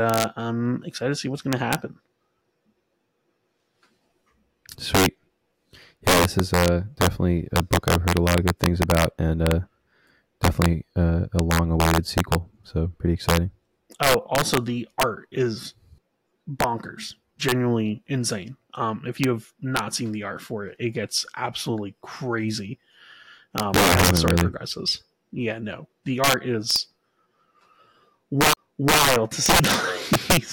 uh, I'm excited to see what's going to happen. Sweet. Yeah, this is uh, definitely a book I've heard a lot of good things about, and uh, definitely uh, a long awaited sequel. So, pretty exciting. Oh, also, the art is bonkers genuinely insane. Um, if you have not seen the art for it, it gets absolutely crazy. Um, yeah, as the story really. progresses. Yeah, no, the art is wild to say the least.